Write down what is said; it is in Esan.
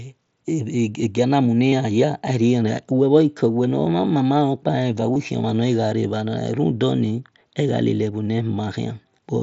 avie hamuniyeha aryenakhre wegahika wemama-viqpa hieva wihimano ji earavava eomoduni egalilevo nahimahi